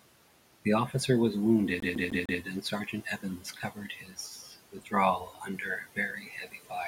The officer was wounded and Sergeant Evans covered his withdrawal under very heavy